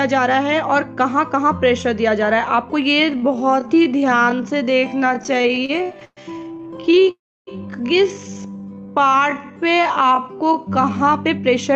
जा रहा है और कहाँ कहाँ प्रेशर दिया जा रहा है आपको ये बहुत ही ध्यान से देखना चाहिए कि किस पार्ट पे आपको कहाँ पे प्रेशर